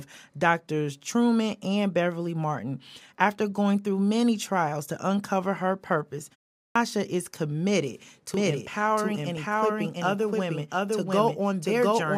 Doctors Truman and Beverly Martin. After going through many trials to uncover her purpose, Tasha is committed to empowering and equipping other women to go on their journey